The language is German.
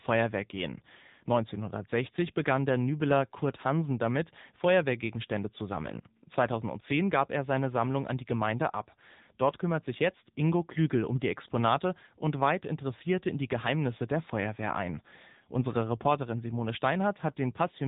Feuerwehr gehen. 1960 begann der Nübeler Kurt Hansen damit, Feuerwehrgegenstände zu sammeln. 2010 gab er seine Sammlung an die Gemeinde ab. Dort kümmert sich jetzt Ingo Klügel um die Exponate und weit Interessierte in die Geheimnisse der Feuerwehr ein. Unsere Reporterin Simone Steinhardt hat den